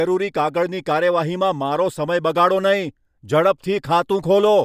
કાગળની કાર્યવાહીમાં મારો સમય બગાડો નહીં. ઝડપથી ખાતું ખોલો!